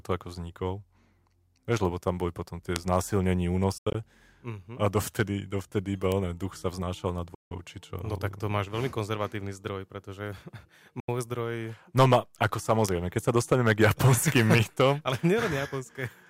to, ako vznikol. Vieš, lebo tam boli potom tie znásilnení únose uh-huh. a dovtedy, dovtedy iba ne, duch sa vznášal nad vodou, či čo. No tak to máš veľmi konzervatívny zdroj, pretože môj zdroj... No ma, ako samozrejme, keď sa dostaneme k japonským mytom... Ale nielen japonské.